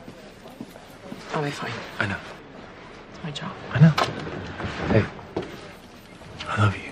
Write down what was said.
I'll oh, be fine. I know. It's my job. I know. Hey, I love you.